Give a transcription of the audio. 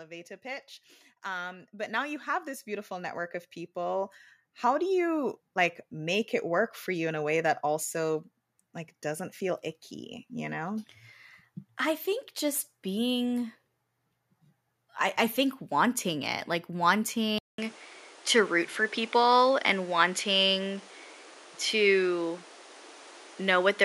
elevator pitch. Um, but now you have this beautiful network of people. How do you like make it work for you in a way that also like doesn't feel icky, you know? I think just being I, I think wanting it, like wanting to root for people and wanting to know what